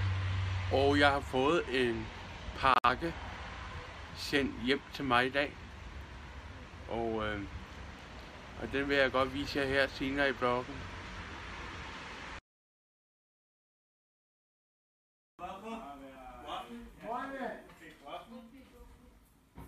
Og jeg har fået en pakke sendt hjem til mig i dag. Og, øh, og den vil jeg godt vise jer her senere i bloggen.